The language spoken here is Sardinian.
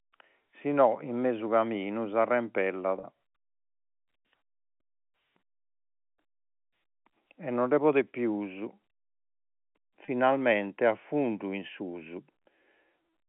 si no in mesu caminu s'arrempellat. E non 'nde podet pius finalmente a fundu in susu